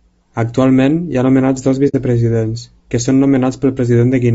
Actualment hi ha nomenats dos vicepresidents, que són nomenats pel President de